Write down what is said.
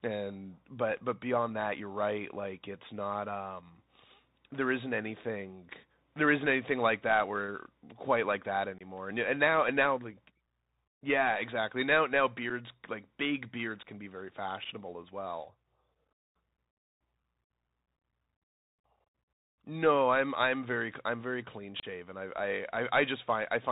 and but but beyond that you're right like it's not um there isn't anything there isn't anything like that where quite like that anymore and and now and now like yeah exactly now now beards like big beards can be very fashionable as well no i'm i'm very i'm very clean shaven i i i, I just find i find